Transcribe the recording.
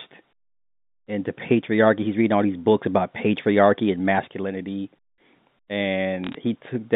into patriarchy. He's reading all these books about patriarchy and masculinity. And he took